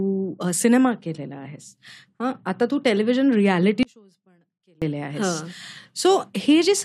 तू cinema केलेला आहेस हां आता तू टेलिव्हिजन रियालिटी केलेले आहेस सो हे जे